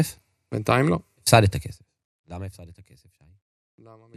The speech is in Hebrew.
בינתיים לא. הפסדת כסף. למה הפסדת כסף, שי? למה?